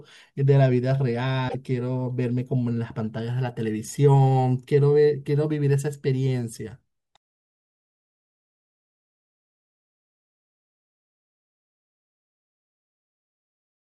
de la vida real, quiero verme como en las pantallas de la televisión, quiero ver, quiero vivir esa experiencia.